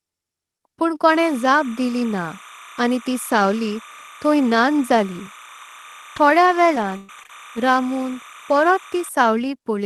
पण कोंणें जवाब दिला नाम आनी ती सावली तोई नांच। झाली तोडेया वेलां रामून पोरोट ती सावली